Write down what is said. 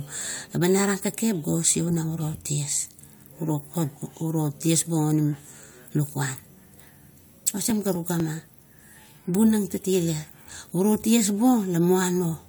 Eba narang kekep ga oseunang uro ties uro ties buong onim lakuan. oseam ga tugama, bunang tatailit, uro ties buong la muana